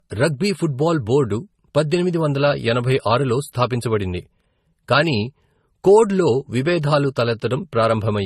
rugby football board పద్దెనిమిది వందల ఎనభై ఆరులో స్థాపించబడింది, కానీ కోడ్ లో విభేదాలు తలెత్తడం ప్రారంభమయ్యాయి